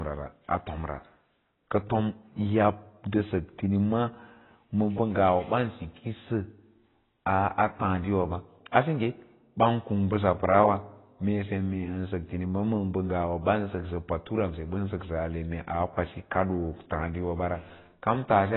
saurara a tomra o yi yab nda sa tinima ma mba ngawaban an sikisa a tandiwaba a sengge bau kung mbas a paraawa mee se mee an sak tinims ma mba ngawa san saksa paturama sa ba saksa mee aa kwai kadoo taasiwabara kau taasa